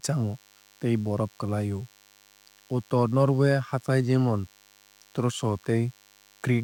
kwchango tei borof klai o. Uttor norway hatai jemon troso tei